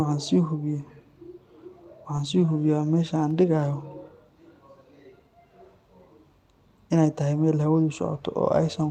waxaan sii hubiyaa meesha aan dhigayo inay tahay meel hawadu socoto oo aysan